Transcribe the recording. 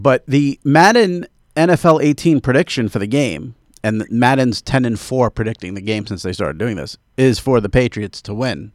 but the Madden NFL 18 prediction for the game and Madden's 10 and 4 predicting the game since they started doing this is for the Patriots to win